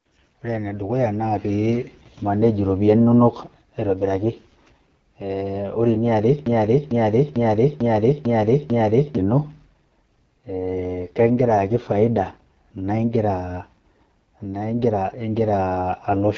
Ore enedukuya na pee manage iropiyiani nonok aitobiraki. Ore eniare, ino, eh kekigira ayaki faida enaa egira alo